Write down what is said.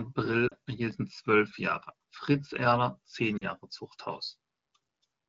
Brill erhielten zwölf Jahre, Fritz Erler zehn Jahre Zuchthaus.